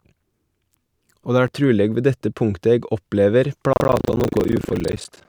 Og det er truleg ved dette punktet eg opplever plata noko uforløyst.